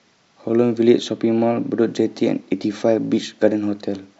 Holland Village Shopping Mall Bedok Jetty and eighty five Beach Garden Hotel